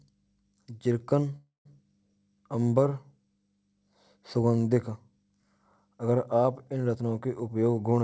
jirkan, ambar, sugandhika. Agar aap in ratno ke gun